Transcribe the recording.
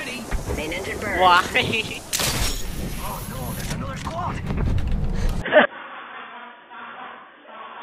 ready. Main engine burn. Why? oh no, there's another squad.